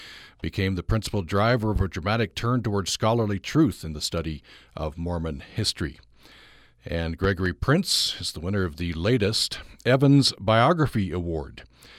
became the principal driver of a dramatic turn toward scholarly truth in the study of Mormon history. And Gregory Prince is the winner of the latest Evans Biography Award.